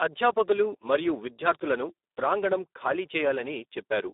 అధ్యాపకులు మరియు విద్యార్థులను ప్రాంగణం ఖాళీ చేయాలని చెప్పారు.